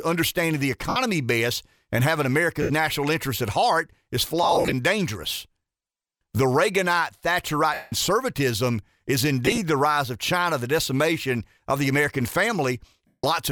understanding the economy best and having America's national interest at heart is flawed and dangerous. The Reaganite Thatcherite conservatism is indeed the rise of China, the decimation of the American family, lots